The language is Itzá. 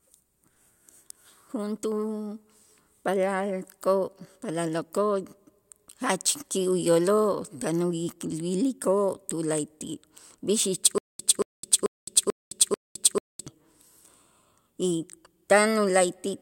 Juntuu paalal ikoo' palalokoo' jach ki' uyooloo' tan uyi wilikoo' tu la'ayti' b'ix ixch'up y tan u la'ayti'